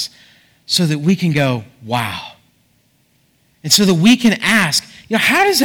so that we can go, wow. And so that we can ask, you know, how does